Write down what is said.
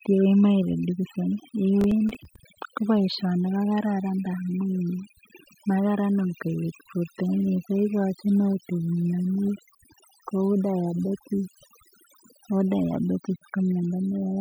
ak kebendi ipiriduseni amu bori koibu miondo neyaa kou diabetes ako diatebetes